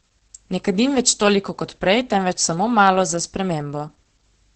Ne kadim več toliko kot prej, temveč samo malo, za spremembo.